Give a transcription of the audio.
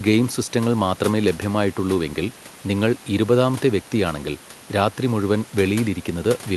game സിസ്റ്റങ്ങൾ മാത്രമേ ലഭ്യമായിട്ടുള്ളൂവെങ്കിൽ, നിങ്ങൾ ഇരുപതാമത്തെ വ്യക്തിയാണെങ്കിൽ, രാത്രി മുഴുവൻ വെളിയിലിരിക്കുന്നത്